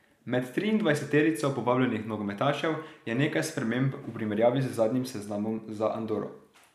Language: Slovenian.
Med triindvajseterico povabljenih nogometašev je nekaj sprememb v primerjavi z zadnjim seznamom za Andoro.